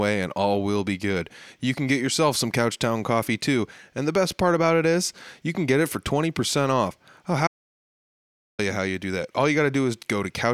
way, and all will be good. You can get yourself some Couchtown coffee too. And the best part about it is, you can get it for 20% off. Oh, how you how you do that. All you got to do is go to